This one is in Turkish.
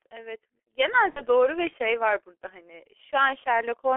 evet. Genelde doğru ve şey var burada hani şu an Sherlock